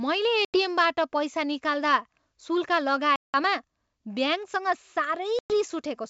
मैले एटिएमबाट पैसा निकाल्दा शुल्क लगाएकामा ब्याङ्कसँग साह्रै रिस उठेको